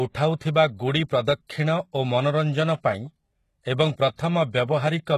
ଉଠାଉଥିବା ଗୁଡ଼ି ପ୍ରଦକ୍ଷିଣ ଓ ମନୋରଞ୍ଜନ ପାଇଁ ଏବଂ ପ୍ରଥମ ବ୍ୟବହାରିକ